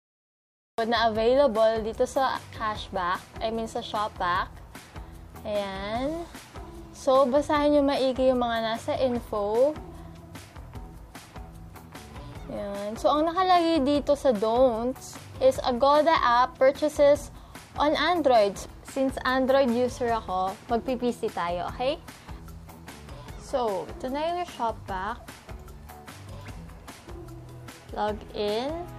code na available dito sa cashback. I mean, sa shopback. Ayan. Ayan. So, basahin nyo maigi yung mga nasa info. Yan. So, ang nakalagay dito sa don'ts is Agoda app purchases on Android. Since Android user ako, magpipisi tayo, okay? So, ito na yung shop back. Log in.